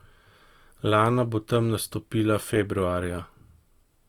Lana bo tam nastopila februarja.